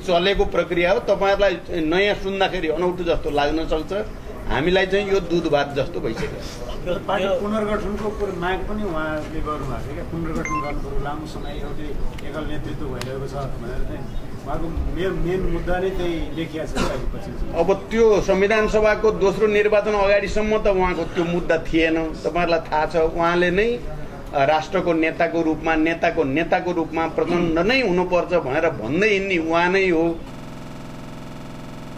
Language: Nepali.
चलेको प्रक्रिया हो तपाईँहरूलाई नयाँ सुन्दाखेरि अनौठो जस्तो लाग्न सक्छ हामीलाई चाहिँ यो दुध भात जस्तो भइसक्यो पुनर्गठनको माग पनि उहाँले गर्नुभएको छ पुनर्गठन गर्नुपऱ्यो लामो समय एउटै एकल नेतृत्व भइरहेको छ भनेर चाहिँ अब त्यो संविधान सभाको दोस्रो निर्वाचन अगाडिसम्म त उहाँको त्यो मुद्दा थिएन तपाईँहरूलाई थाहा छ उहाँले नै राष्ट्रको नेताको रूपमा नेताको नेताको रूपमा प्रचण्ड नै हुनुपर्छ भनेर भन्दै हिँड्ने उहाँ नै हो